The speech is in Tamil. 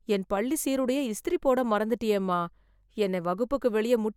என் பள்ளி சீருடையை இஸ்திரி போட மறந்துட்டியேமா... என்னை வகுப்புக்கு வெளியே,